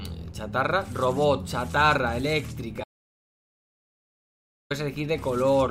chatarra, robot, chatarra, eléctrica, puedes elegir de color,